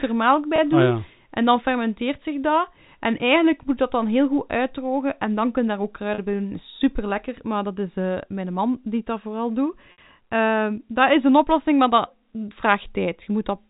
er melk bij ah, doen. En dan fermenteert zich dat. En eigenlijk moet dat dan heel goed uitdrogen. En dan kun je daar ook kruiden bij doen. Super lekker. Maar dat is eh, mijn man die dat vooral doet. Uh, dat is een oplossing, maar dat vraagt tijd. Je moet dat